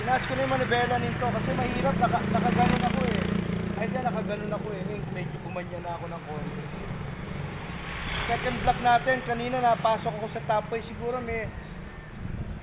Pinas ko na yung manibela nito kasi mahirap, naka, ako eh. Ay di, nakaganon ako eh. Medyo gumanyan na ako ng konti second vlog natin, kanina napasok ako sa tapay, siguro may,